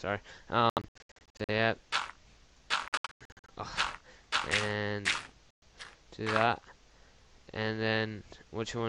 sorry. Um, so yeah. Oh, and do that and then what you